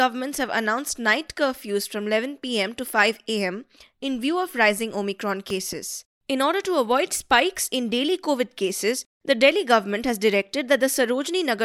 governments have announced night curfews from 11 pm to 5 am in view of rising Omicron cases. In order to avoid spikes in daily COVID cases, the Delhi government has directed that the Sarojini Nagar